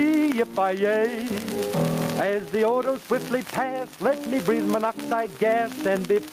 yippee. As the auto swiftly pass, let me breathe monoxide gas and be